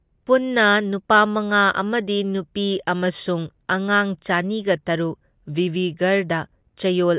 ꯄꯨꯟꯅ ꯅꯨꯄꯥ ꯃꯉꯥ ꯑꯃꯗꯤ ꯅꯨꯄꯤ ꯑꯃꯁꯨꯡ ꯑꯉꯥꯡ ꯆꯅꯤꯒ ꯇꯔꯨꯛ ꯕꯤꯕꯤꯒꯔꯗ ꯆꯌꯣꯜ